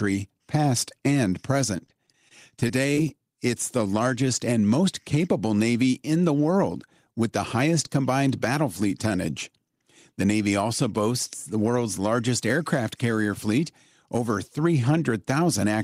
past and present. Today, it's the largest and most capable Navy in the world, with the highest combined battle fleet tonnage. The Navy also boasts the world's largest aircraft carrier fleet, over 300,000